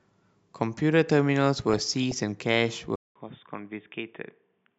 computer terminals were seized and cash was confiscated